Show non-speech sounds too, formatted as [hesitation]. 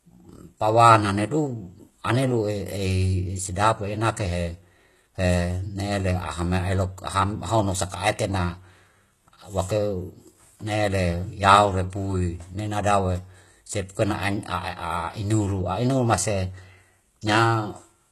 Pawana nedu anela [hesitation] sedapu enakehe [hesitation] na ele ahe ma elok aham ahono saka etena wakeu nede yaure pui nena dau'e sepuke ne [hesitation] inuru a'inuru mase nya